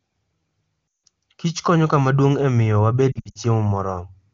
Kich konyo kama duong' e miyo wabed gi chiemo moromo.